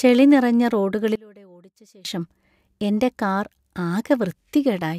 ചെളി നിറഞ്ഞ റോഡുകളിലൂടെ ഓടിച്ചശേഷം എന്‍റെ കാർ ആകെ വൃത്തികേടായി.